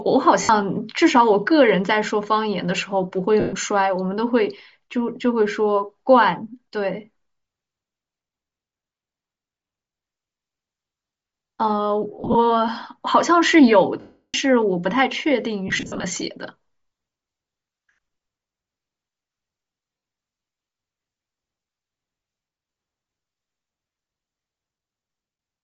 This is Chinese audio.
我好像至少我个人在说方言的时候不会摔，我们都会就就会说惯，对，呃，我好像是有是我不太确定是怎么写的。